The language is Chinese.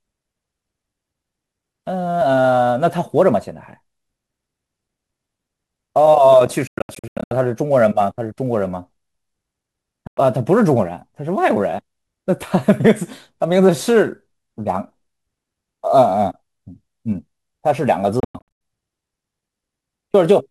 嗯呃，那他活着吗？现在还？哦哦，哦去世了，去世了。那他是中国人吗？他是中国人吗？他啊，他不是中国人，他是外国人。那他的名字，他名字是两，嗯嗯嗯，他是两个字吗？